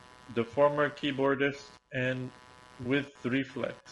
the former keyboardist with Re-Flex.